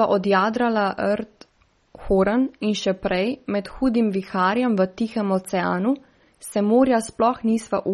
objadrala rt Horn, in še prej, med hudim viharjem v Tihem oceanu, se morja sploh nisva